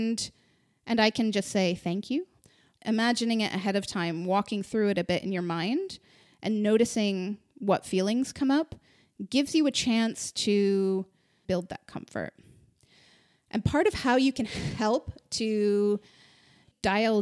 and I can just say thank you. Imagining it ahead of time, walking through it a bit in your mind and noticing what feelings come up gives you a chance to build that comfort. And part of how you can help to dial